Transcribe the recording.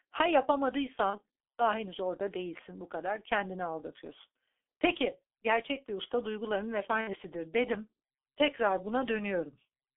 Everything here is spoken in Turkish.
Ha yapamadıysan daha henüz orada değilsin bu kadar. Kendini aldatıyorsun. Peki gerçek bir usta duygularının efendisidir dedim. Tekrar buna dönüyorum.